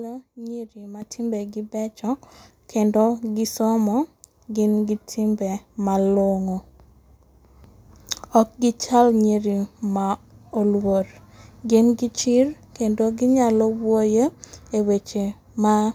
nyiri matimbegi becho kendo gisomo gin gi timbe malong'o .Ok gichal nyiri ma oluor gin gi chir kendo ginyalo wuoyo eweche ma